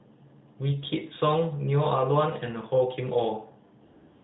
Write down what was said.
Wykidd Song Neo Ah Luan and Hor Kim Or